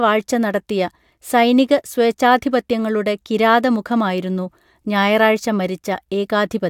വാഴ്ച നടത്തിയ സൈനിക സ്വേഛാധിപത്യങ്ങളുടെ കിരാത മുഖമായിരുന്നു ഞായറാഴ്ച മരിച്ച ഏകാധിപതി